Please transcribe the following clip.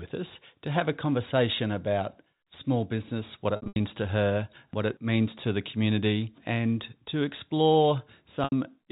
with us to have a conversation about small business, what it means to her, what it means to the community, and to explore some